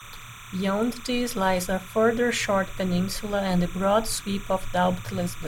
Beyond this lies a further short peninsula and the broad sweep of Doubtless